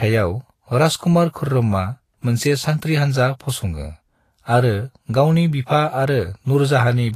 मायथाइयाव राजकुमार खुर्रमआ मोनसे सान्थ्रि हानजा फसङो आरो गावनि बिफा आरो नूरजहाँनि